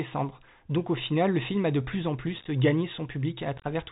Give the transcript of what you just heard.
décembre. Donc au final, le film a de plus en plus gagné son public à travers toutes